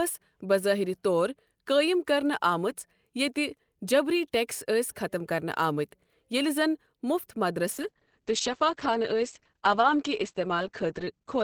ٲس بظٲہِر طور قٲیم کرنہٕ آمٕژیتہٕ جبری ٹیٚکس ٲسۍ ختم کرنہٕ آمٕتۍ ییٚلہِ زن مُفت مدرسہٕ تہٕ شفاخانہٕ ٲسۍ عوام کہِ اِستعمال خٲطرٕ